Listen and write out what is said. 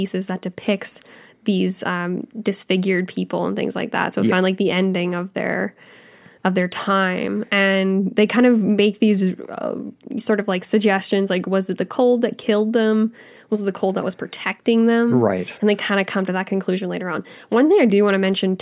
pieces that depicts these um, disfigured people and things like that. So it's yeah. kind of like the ending of their of their time and they kind of make these uh, sort of like suggestions like was it the cold that killed them was it the cold that was protecting them right and they kind of come to that conclusion later on one thing i do want to mention